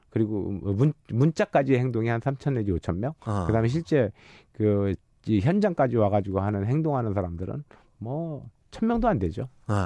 그리고 뭐 문, 문자까지 행동이 한 3천 내지 5천 명. 아. 그다음에 실제 그 현장까지 와가지고 하는 행동하는 사람들은 뭐천 명도 안 되죠.